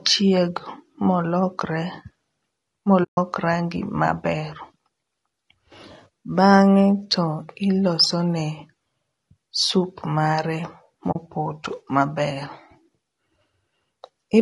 mochieg molokre, molok rangi maber bang'e to ilosone sup mare mopoto maber.